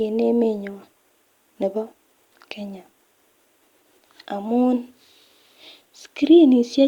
en emenyon nebo Kenya amun scriniahek